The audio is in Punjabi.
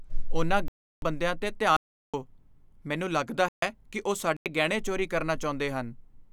ਉਨ੍ਹਾਂ ਬੰਦਿਆਂ ਤੋਂ ਧਿਆਨ ਰੱਖੋ। ਮੈਨੂੰ ਲੱਗਦਾ ਹੈ ਕਿ ਉਹ ਸਾਡੇ ਗਹਿਣੇ ਚੋਰੀ ਕਰਨਾ ਚਾਹੁੰਦੇ ਹਨ।